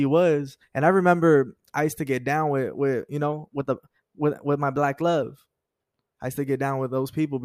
was. And I remember I used to get down with with you know with the with with my black love. I used to get down with those people